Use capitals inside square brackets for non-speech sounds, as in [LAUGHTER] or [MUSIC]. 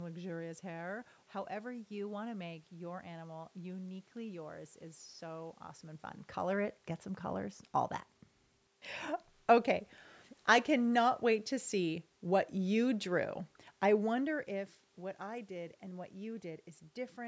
luxurious hair. However, you want to make your animal uniquely yours is so awesome and fun. Color it, get some colors, all that. [GASPS] Okay, I cannot wait to see what you drew. I wonder if what I did and what you did is different